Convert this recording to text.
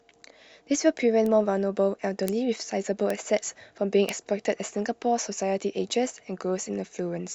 this will prevent more vulnerable elderly with sizeable assets from being exploited as Singapore society ages and grows in affluence